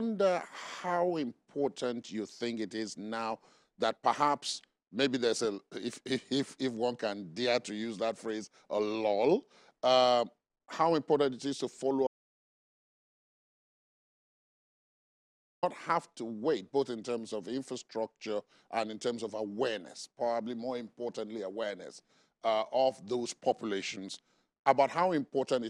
wonder how important you think it is now that perhaps maybe there's a, if, if, if one can dare to use that phrase, a lull, uh, how important it is to follow not have to wait, both in terms of infrastructure and in terms of awareness, probably more importantly, awareness, uh, of those populations about how important